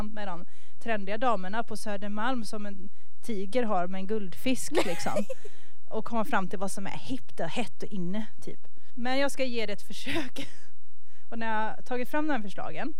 med de trendiga damerna på Södermalm som en tiger har med en guldfisk liksom. och komma fram till vad som är hippt och hett och inne, typ. Men jag ska ge det ett försök. och när jag tagit fram de här förslagen